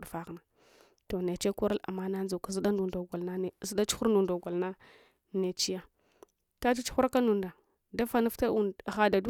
ngudufaghn toh’ necheh korul amana ndzuka zuda ndudo golna zuda chughura ndundo golna neehiya vita chachughuraka ndunda defanufta und aghadadunde